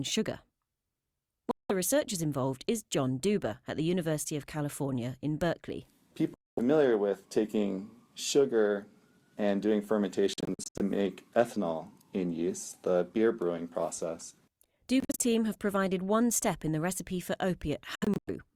sugar. One the researchers involved is John Dueber at the University of California in Berkeley. People familiar with taking sugar and doing fermentations to make ethanol in yeast, the beer brewing process. Dueber's team have provided one step in the recipe for opiate homebrew,